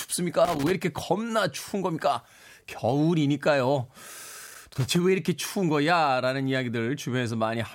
춥습니까? 왜 이렇게 겁나 추운 겁니까? 겨울이니까요. 도대체 왜 이렇게 추운 거야? 라는 이야기들 주변에서 많이